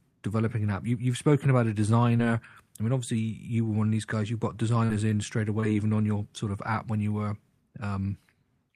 developing an app? You, you've spoken about a designer I mean, obviously, you were one of these guys. You got designers in straight away, even on your sort of app when you were, um,